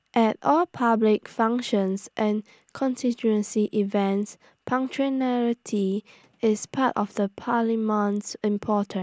at all public functions and constituency events punctuality is part of the paramount importance